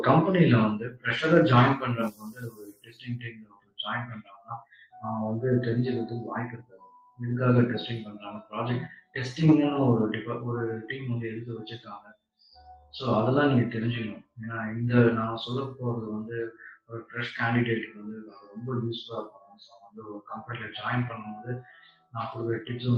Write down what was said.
கம்பெனியில் வந்து ஃப்ரெஷராக ஜாயின் பண்ணுறவங்க வந்து ஒரு டெஸ்டிங் டீமில் ஒருத்தர் ஜாயின் பண்ணாங்கன்னா அவங்க வந்து தெரிஞ்சுக்கிறதுக்கு வாய்ப்பு இருக்காது எதுக்காக டெஸ்டிங் பண்ணுறாங்க ப்ராஜெக்ட் டெஸ்டிங்னு ஒரு டிபா ஒரு டீம் வந்து எடுத்து வச்சுருக்காங்க ஸோ அதெல்லாம் நீங்கள் தெரிஞ்சுக்கணும் ஏன்னா இந்த நான் சொல்ல போகிறது வந்து ஒரு ஃப்ரெஷ் கேண்டிடேட்டுக்கு வந்து ரொம்ப யூஸ்ஃபுல்லாக இருக்கும் ஸோ வந்து ஒரு கம்பெனியில் ஜாயின் பண்ணும்போது நான் கொடுக்குற டிப்ஸ்